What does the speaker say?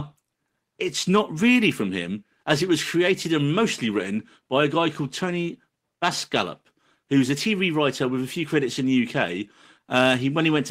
it's not really from him, as it was created and mostly written by a guy called Tony Basgallop, who's a TV writer with a few credits in the UK, uh, he when he went to